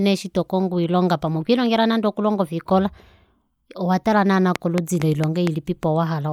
nee eshi tokongo oilonga pamwe okwe lilongela nande okulonga ofikola owa tala naana koludi loilonga ilipipo wahala